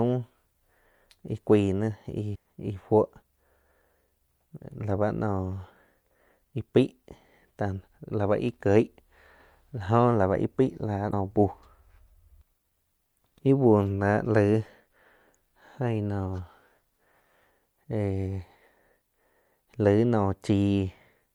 naum íh cuaij náh, ih-ih fuoh la ba noh íh paig tan la ba ih kieg la jó la báh íh peig la noh buh íh bu noh láh laig ain noh éh laig no chiin